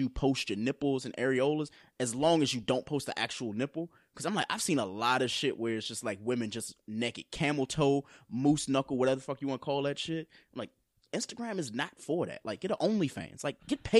you post your nipples and areolas as long as you don't post the actual nipple. Cause I'm like, I've seen a lot of shit where it's just like women just naked, camel toe, moose knuckle, whatever the fuck you want to call that shit. I'm like, Instagram is not for that. Like, get an OnlyFans. Like, get paid